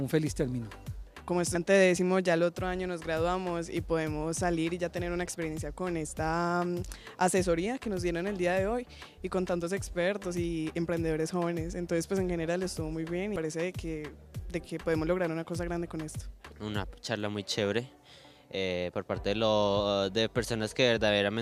un feliz término como estudiante décimo ya el otro año nos graduamos y podemos salir y ya tener una experiencia con esta mm, asesoría que nos dieron el día de hoy y con tantos expertos y emprendedores jóvenes. Entonces pues en general estuvo muy bien y parece que, de que podemos lograr una cosa grande con esto. Una charla muy chévere. Eh, por parte de personas que verdaderamente